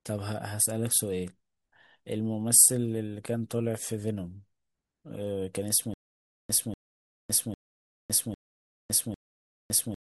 طب ه- هسألك سؤال الممثل اللي كان طالع في فينوم آه، كان اسمه